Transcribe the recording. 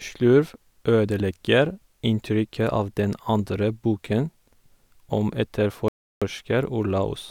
Slurv ødelegger inntrykket av den andre boken om etterforsker Orla Os.